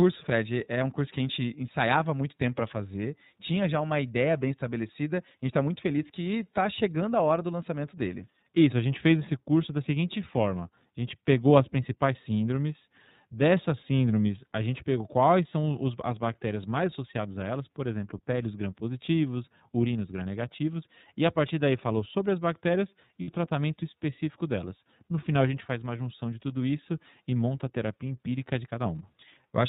curso, Fred, é um curso que a gente ensaiava há muito tempo para fazer, tinha já uma ideia bem estabelecida, a gente está muito feliz que está chegando a hora do lançamento dele. Isso, a gente fez esse curso da seguinte forma: a gente pegou as principais síndromes. Dessas síndromes, a gente pegou quais são os, as bactérias mais associadas a elas, por exemplo, peles gram-positivos, urinos gram-negativos, e a partir daí falou sobre as bactérias e tratamento específico delas. No final, a gente faz uma junção de tudo isso e monta a terapia empírica de cada uma. Eu